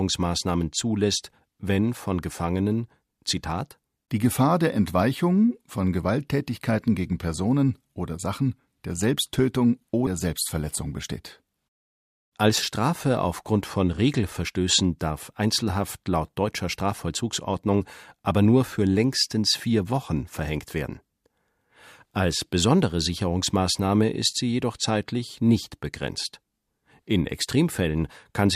Sicherungsmaßnahmen zulässt, wenn von Gefangenen Zitat die Gefahr der Entweichung von Gewalttätigkeiten gegen Personen oder Sachen, der Selbsttötung oder der Selbstverletzung besteht. Als Strafe aufgrund von Regelverstößen darf Einzelhaft laut deutscher Strafvollzugsordnung aber nur für längstens vier Wochen verhängt werden. Als besondere Sicherungsmaßnahme ist sie jedoch zeitlich nicht begrenzt. In Extremfällen kann